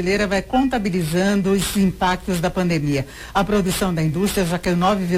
vai contabilizando os impactos da pandemia. A produção da indústria já caiu